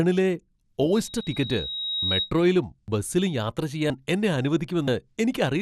ലണ്ടനിലെ oyster ticket മെട്രോയിലും ബസിലും യാത്ര ചെയ്യാൻ എന്നെ അനുവദിക്കുമെന്ന് എനിക്ക്